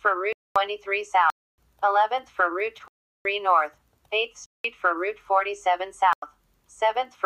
for Route 23 South. 11th for Route 23 North. 8th Street for Route 47 South. 7th for